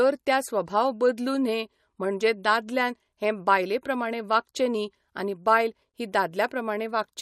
तर त्या स्वभाव बदलू न्हे म्हणजे दादल्यान हें बायले प्रमाणें वागचें न्ही आनी बायल ही दादल्या प्रमाणें वागचें